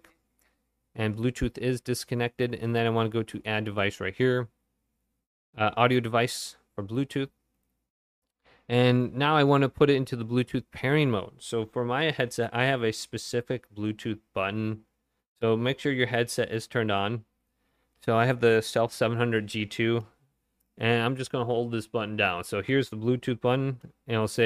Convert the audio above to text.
and Bluetooth is disconnected. And then I want to go to add device right here, uh, audio device or Bluetooth and now I want to put it into the Bluetooth pairing mode. So for my headset, I have a specific Bluetooth button. So make sure your headset is turned on. So I have the Stealth 700 G2 and I'm just going to hold this button down. So here's the Bluetooth button and I'll say